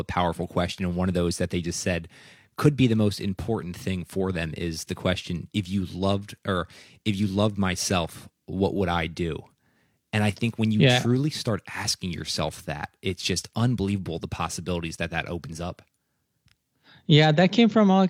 powerful question and one of those that they just said could be the most important thing for them is the question if you loved or if you loved myself what would i do and i think when you yeah. truly start asking yourself that it's just unbelievable the possibilities that that opens up yeah, that came from all,